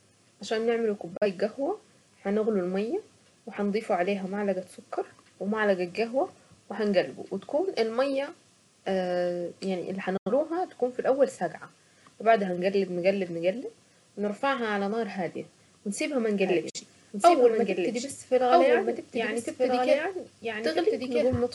عشان نعمل كوباية قهوة هنغلي الماية وهنضيفه عليها معلقة سكر ومعلقة قهوة وحنقلبه وتكون المية يعني اللي هنغلوها تكون في الاول ساقعة وبعدها نقلب نقلب نقلب ونرفعها على نار هادية ونسيبها ما نقلبهاش اول ما تبتدي بس في الغليان يعني دي كده تغلي نقوم نطفي